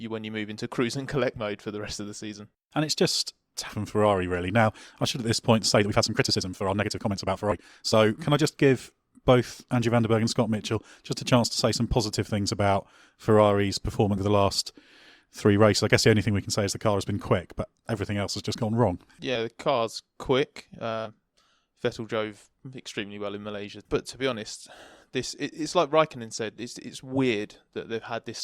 you, when you move into cruise and collect mode for the rest of the season. And it's just terrible from Ferrari, really. Now, I should at this point say that we've had some criticism for our negative comments about Ferrari. So, mm-hmm. can I just give both Andrew van de Burgt and Scott Mitchell just a chance to say some positive things about Ferrari's performance the last three races? I guess the only thing we can say is the car has been quick, but everything else has just gone wrong. Yeah, the car's quick. Um, Vettel drove extremely well in Malaysia, but to be honest, this it, it's like Raikkonen said. It's it's weird that they've had this